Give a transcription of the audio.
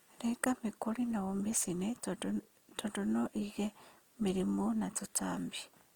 Renga mĩkori na ũmĩcine tandũ no ĩige mĩrĩmũ na tũtambi.